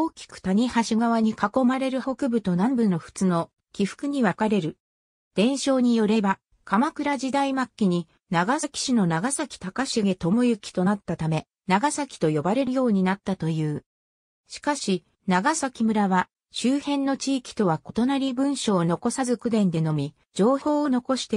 きく谷橋側に囲まれる北部と南部の二つの起伏に分かれる。伝承によれば、鎌倉時代末期に長崎市の長崎高重智之となったため、長崎と呼ばれるようになったという。しかし、長崎村は周辺の地域とは異なり文書を残さず区伝でのみ、情報を残して